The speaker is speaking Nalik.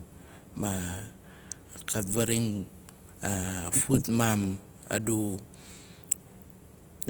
Ma ka viring fut mam adu,